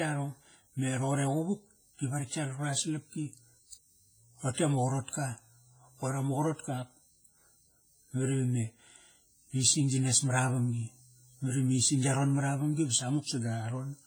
yarong. Me roqor e quvuk diva rik yar vara salapki. ote ama qarot ka. Koir ama qarot ka ak memar iva me ising yi nes maravamgi. Memar imising ya ron maravamgi ba samuk sada aron.